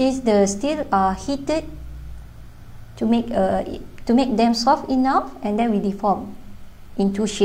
is the steel are uh, heated to make uh, to make them soft enough and then we deform into